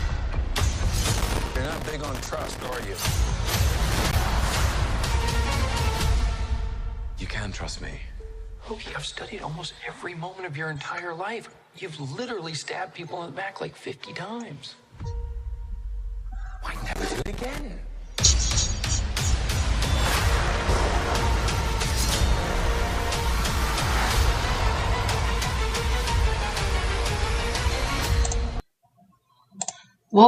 You're not big on trust, are you? You can trust me. Loki, I've studied almost every moment of your entire life. You've literally stabbed people in the back like 50 times. Why never do it again?